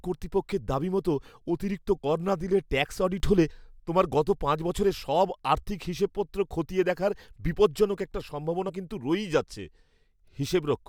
কর্তৃপক্ষের দাবিমতো অতিরিক্ত কর না দিলে ট্যাক্স অডিট হলে তোমার গত পাঁচ বছরের সব আর্থিক হিসেবপত্র খতিয়ে দেখার বিপজ্জনক একটা সম্ভাবনা কিন্তু রয়েই যাচ্ছে। হিসেবরক্ষক